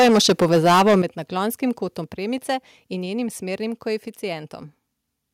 še povezavo med naklonskim kotom premice in njenim smernim koeficientom.